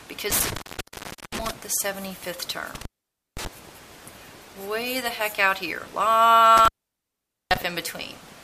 Because want the 75th term. Way the heck out here. Lots in between.